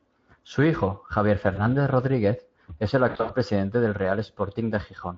Su hijo, Javier Fernández Rodríguez, es el actual presidente del Real Sporting de Gijón.